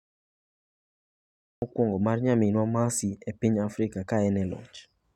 mokwongo mar nayminwa Mercy e piny Afrika ka en e loch.